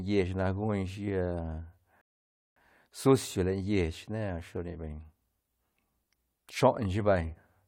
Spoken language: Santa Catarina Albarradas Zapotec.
lleich nac guñ shi sucio len lleich nea shi lo rni beñ shon shi vay